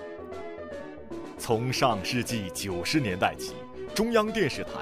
从上世纪九十年代起，中央电视台